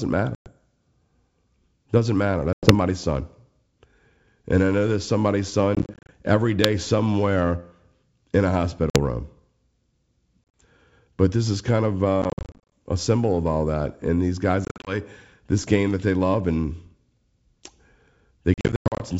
matter. Doesn't matter. That's somebody's son. And I know there's somebody's son every day somewhere in a hospital room. But this is kind of uh, a symbol of all that. And these guys that play this game that they love and they give their hearts and